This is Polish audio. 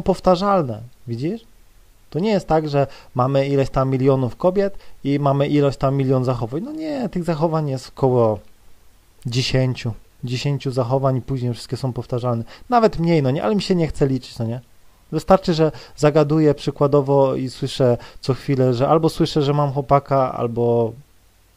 powtarzalne. Widzisz? To nie jest tak, że mamy ileś tam milionów kobiet i mamy ileś tam milion zachowań. No nie, tych zachowań jest około 10, 10 zachowań i później wszystkie są powtarzalne. Nawet mniej, no nie, ale mi się nie chce liczyć, no nie. Wystarczy, że zagaduję przykładowo i słyszę co chwilę, że albo słyszę, że mam chłopaka, albo,